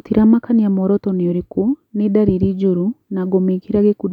Gũtiramakania muoroto nĩ ũrĩkũ ni ndariri njoru na ngũmĩkĩra gĩkundinĩ